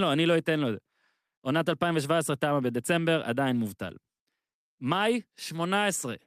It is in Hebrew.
לו, אני לא אתן לו עונת 2017 תמה בדצמבר, עדיין מובטל. מאי 18,